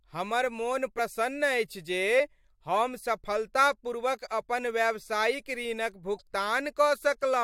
हमर मोन प्रसन्न अछि जे हम सफलतापूर्वक अपन व्यावसायिक ऋणक भुगतान कऽ सकलहुँ।